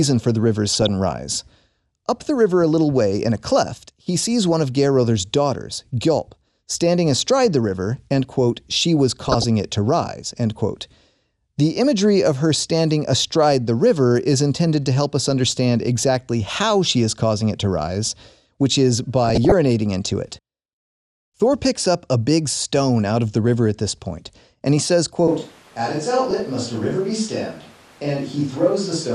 for the river's sudden rise. Up the river a little way, in a cleft, he sees one of Geirother's daughters, Gjolp, standing astride the river, and quote, she was causing it to rise, end quote. The imagery of her standing astride the river is intended to help us understand exactly how she is causing it to rise, which is by urinating into it. Thor picks up a big stone out of the river at this point, and he says, quote, At its outlet must a river be stemmed, and he throws the stone